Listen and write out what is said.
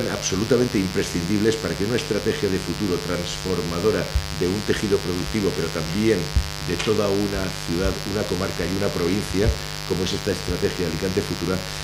absolutamente imprescindibles para que una estrategia de futuro transformadora de un tejido productivo, pero también de toda una ciudad, una comarca y una provincia, como es esta estrategia Alicante Futura,